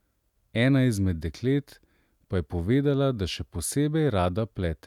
Ena izmed deklet, pa je povedala, da še posebej rada plete.